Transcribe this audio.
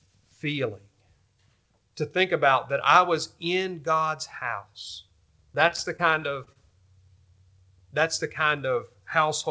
feeling to think about that I was in God's house. That's the kind of that's the kind of household